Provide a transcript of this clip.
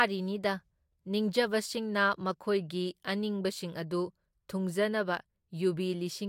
ꯇꯥꯔꯤꯅꯤꯗ ꯅꯤꯡꯖꯕꯁꯤꯡꯅ ꯃꯈꯣꯢꯒꯤ ꯑꯅꯤꯡꯕꯁꯤꯡ ꯑꯗꯨ ꯊꯨꯡꯖꯅꯕ ꯌꯨꯕꯤ ꯂꯤꯁꯤꯡ